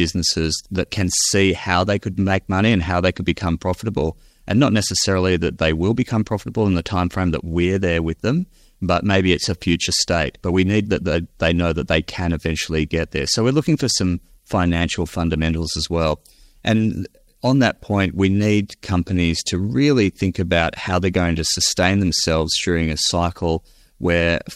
businesses that can see how they could make money and how they could become profitable. And not necessarily that they will become profitable in the time frame that we're there with them, but maybe it's a future state. But we need that they, know that they can eventually get there. So we're looking for some financial fundamentals as well. And on that point, we need companies to really think about how they're going to sustain themselves during a cycle where